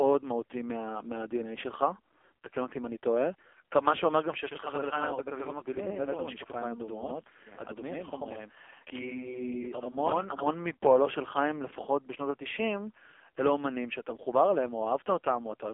מהותי מה, מה-DNA שלך. תקן אותי אם אני טועה. מה שאומר גם שיש לך ולחיים הרבה קווים מקבילים, מעבר למשקפיים אדומות, כן. אדומים, איך אומרים? כי המון המון מפועלו של חיים, לפחות בשנות ה-90, אלה אומנים שאתה מחובר אליהם, או אהבת אותם, או אתה אוהב